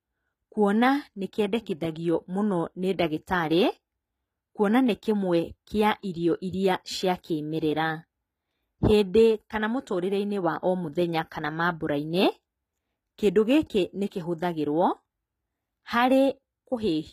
kuona ni kĩendekithagio mũno nĩ ndagĩtarĩ, Kuona nĩ kĩmwe kĩa irio iria cia kĩmerera. Hĩndĩ kana mũtũrĩrei-inĩ wa o mũthenya ka maambũra-inĩ, kĩndũ gĩkĩ nĩ kĩhũthagĩrwo harĩ kũhĩhio